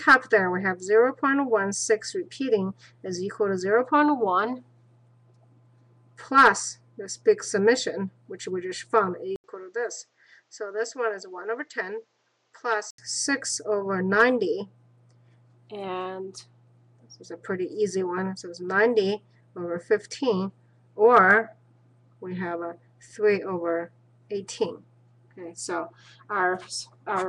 top there, we have 0 0.16 repeating is equal to 0 0.1 plus this big summation, which we just found, a equal to this. So this one is 1 over 10 plus 6 over 90. And this is a pretty easy one. So it's 90 over 15. Or we have a 3 over 18. Okay, so our, our